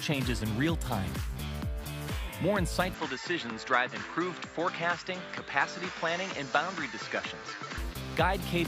changes in real time. More insightful decisions drive improved forecasting, capacity planning, and boundary discussions. Guide